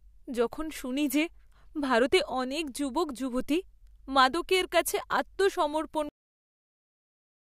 যখন শুনি যে ভারতে অনেক যুবক যুবতী মাদকের কাছে আত্মসমর্পণ